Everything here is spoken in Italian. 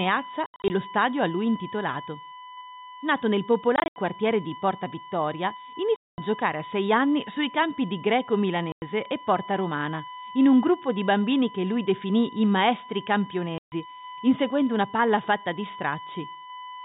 Meazza e lo stadio a lui intitolato. Nato nel popolare quartiere di Porta Vittoria, iniziò giocare a sei anni sui campi di Greco Milanese e Porta Romana, in un gruppo di bambini che lui definì i maestri campionesi, inseguendo una palla fatta di stracci.